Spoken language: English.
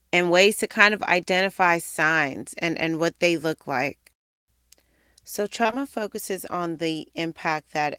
and ways to kind of identify signs and, and what they look like. So, trauma focuses on the impact that